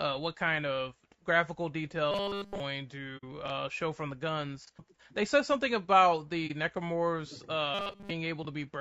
uh, what kind of graphical detail is going to uh, show from the guns. They said something about the necromorphs uh, being able to be